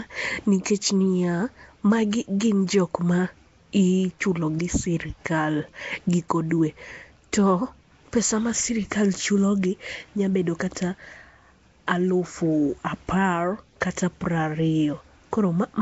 nikech ni ya, ma gi gin jok ma ichulo gi sirkal giko dwe to pesa ma sirkal chulo gi nya bedo kata alufu apar kata piero. Koro